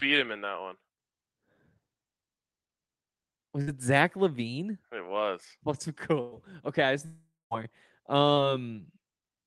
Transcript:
beat him in that one? Was it Zach LaVine? It was. What's so cool? Okay, I just more. Um,